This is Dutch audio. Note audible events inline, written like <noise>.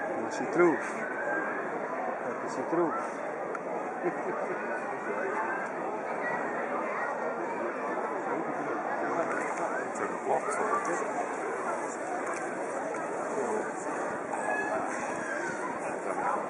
Citrus. É Citrus. <laughs>